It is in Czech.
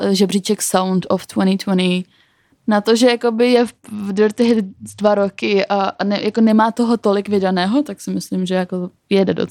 žebříček Sound of 2020 na to, že jakoby je v Dirty Hit dva roky a ne, jako nemá toho tolik vydaného, tak si myslím, že jako jede